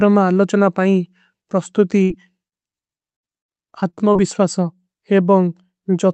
ଅଲଚନା ପାଈ ପ୍ରସ୍ତୁତି ଆତ୍ମଵିଶ୍ଵାସ ଏବଂ